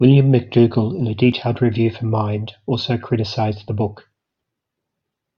William McDougall in a detailed review for "Mind" also criticized the book.